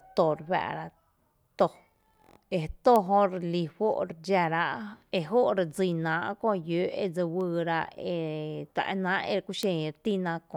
to re fⱥⱥ´’ra, to e to jö re lí fó’ re dxárá’ e jó’ re dsínáá’ köö lló’ wyyráá’ e ta énáá’ e la ku xen re tína